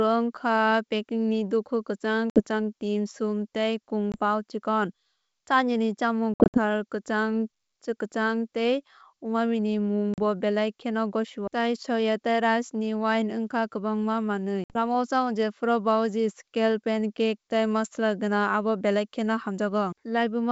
wngkha pekingni dukhu kwchang kwchang dim sum tei kung pao chikon. Chinani chamung kwthar kwchang kwchang kwchang tei umami ni mung no belai kheno gosio. Chai soya tei rice ni wine wngkha kwbangma manwi. Lamao chámung jephru baozi skel pancake tei masala swrang abobo belai kheno hamjakgo. Laibuma